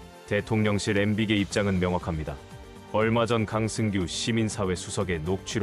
대통령실 MB계 입장은 명확합니다. 얼마 전 강승규 시민사회 수석의 녹취록이